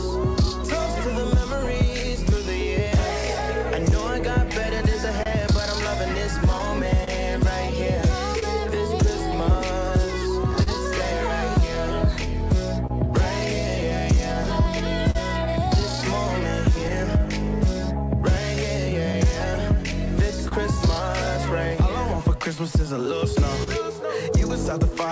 Christmas is a little snow. You was out the fire